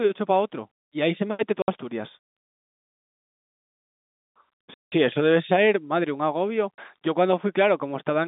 y 8 para otro. Y ahí se mete toda Asturias. Sí, sí, eso debe ser, madre, un agobio. Yo cuando fui, claro, como estaba en